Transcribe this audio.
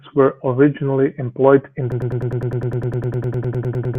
were originally employed in